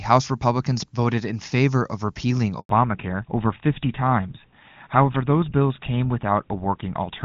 House Republicans voted in favor of repealing Obamacare over 50 times. However, those bills came without a working